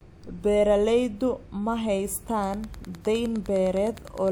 Beeraleydu ma haystaan ??dayn beereed oo